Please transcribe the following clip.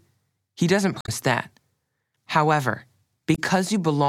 He doesn't promise that. However, because you belong